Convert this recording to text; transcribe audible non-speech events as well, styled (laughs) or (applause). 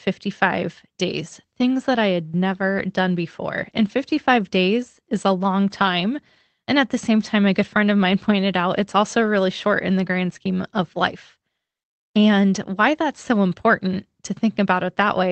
55 days, things that I had never done before. And 55 days is a long time. And at the same time, a good friend of mine (laughs) pointed out it's also really short in the grand scheme of life. And why that's so important to think about it that way